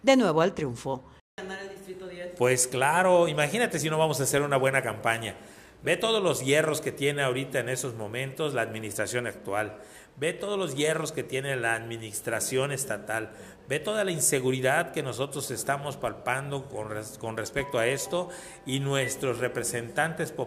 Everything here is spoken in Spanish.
de nuevo al triunfo. Pues claro, imagínate si no vamos a hacer una buena campaña. Ve todos los hierros que tiene ahorita en esos momentos la administración actual. Ve todos los hierros que tiene la administración estatal. Ve toda la inseguridad que nosotros estamos palpando con, respecto a esto y nuestros representantes